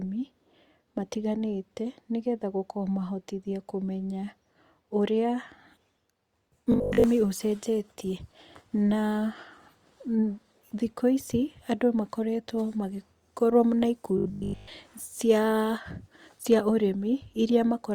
arĩmi matiganĩte nĩgetha gũkamahotithia kũmenya ũria ũrĩmi ũcenjetie na, thikũ ici andũ makoretwo magĩkorwo na ikũndi ciaa cia ũrĩmi irĩa makoragwo